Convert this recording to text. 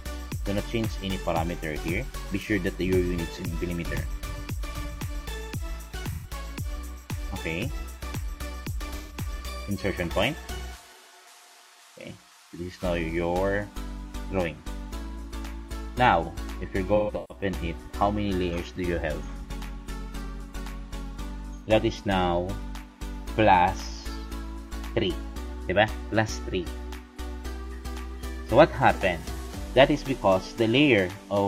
Do not change any parameter here. Be sure that your units in millimeter. Okay. Insertion point this is now your drawing now if you're going to open it how many layers do you have that is now plus 3 diba? plus 3 so what happened that is because the layer of